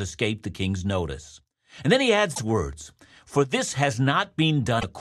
escaped the king's notice. And then he adds words For this has not been done a